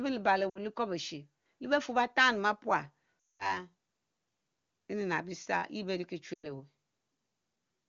lebal cee lee ɛkwobeché. cee befurr behtchan lee bepual leeh enana besar yie beriekie ohulewehr